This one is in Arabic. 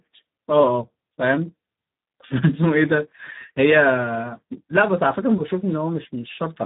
اه اه فاهم اسمه ايه ده هي لا بس على فكره بشوف ان هو مش مش شرط